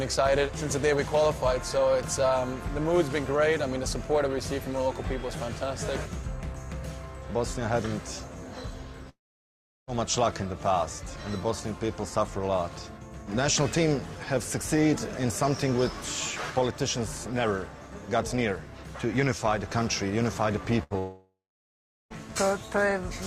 excited since the day we qualified, so it's, um, the mood's been great. I mean, the support I we receive from the local people is fantastic. Bosnia hadn't, much luck in the past, and the Bosnian people suffer a lot. National team have succeeded in something which politicians never got near, to unify the country, unify the people. To, to